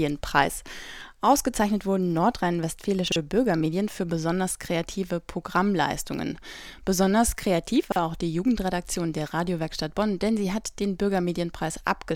Bürgermedienpreis. Ausgezeichnet wurden nordrhein-westfälische Bürgermedien für besonders kreative Programmleistungen. Besonders kreativ war auch die Jugendredaktion der Radiowerkstatt Bonn, denn sie hat den Bürgermedienpreis